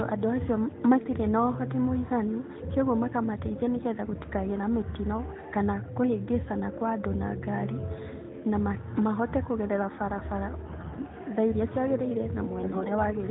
andũ acio matirĩ na ũhoti mũiganu kwoguo makamateithia nĩ getha gũtikagĩe na mĩtino kana kũhĩngĩcana kwa andũ na ngari na mahote kũgerera barabara tha iria ciagĩrĩire na mwena ũrĩa wagĩrĩire.